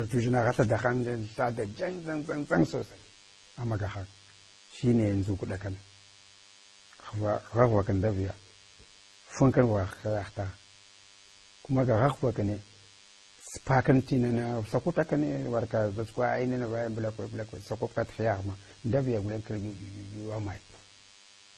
tudʒinagh a thadahem thada fun, fan, fan sosai amaga han, shine ndʒuk dakan ghaghva ndaviya funka ghva kayaghta. fund ga ghaghva kuma, suyakun tinana sakuta kune warka vulsukivagh ei nana vaya mblakwe mblakwe sakwabaka tu hiyaghma. Ndaviya guln kirɗyu ɗyu ɗyuwa maya,